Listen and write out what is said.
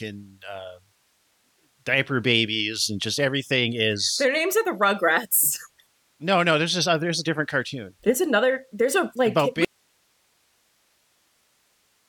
and uh, diaper babies and just everything is their names are the Rugrats. No, no, there's this uh, there's a different cartoon. There's another there's a like about